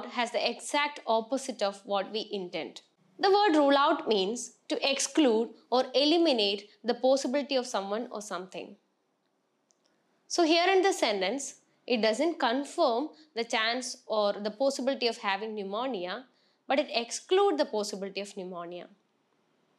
has the exact opposite of what we intend. The word rule out means to exclude or eliminate the possibility of someone or something. So here in the sentence, it doesn't confirm the chance or the possibility of having pneumonia, but it excludes the possibility of pneumonia.